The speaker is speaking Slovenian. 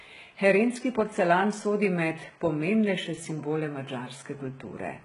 Herendski porcelan sodi med pomembnejše simbole madžarske kulture.